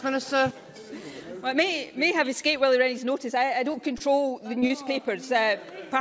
Minister. Well, it may, may have escaped Willie Rennie's notice. I, I don't control the newspapers. Uh,